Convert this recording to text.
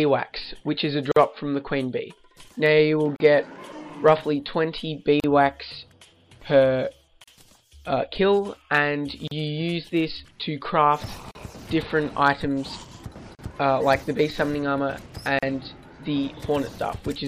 wax, which is a drop from the queen bee. Now you will get roughly 20 bee wax per uh, kill, and you use this to craft different items uh, like the Beast Summoning Armor and the Hornet Staff, which is